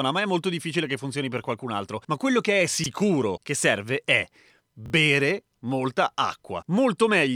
ma è molto difficile che funzioni per qualcun altro. Ma quello che è sicuro che serve è bere molta acqua. Molto meglio